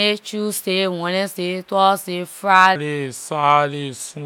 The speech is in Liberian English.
tuesday, wednesday, thursday, friday and saturday and